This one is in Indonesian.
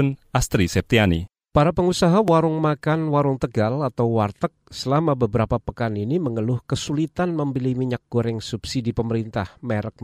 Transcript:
Astri Septiani. Para pengusaha warung makan warung Tegal atau warteg selama beberapa pekan ini mengeluh kesulitan membeli minyak goreng subsidi pemerintah merek